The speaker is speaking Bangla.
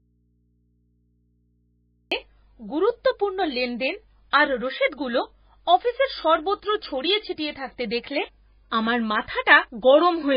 গুরুত্বপূর্ণ লেনদেন আর রসিদগুলো অফিসের সর্বত্র ছড়িয়ে ছিটিয়ে থাকতে দেখলে আমার মাথাটা গরম হয়ে